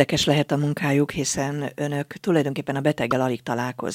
Érdekes lehet a munkájuk, hiszen önök tulajdonképpen a beteggel alig találkoznak,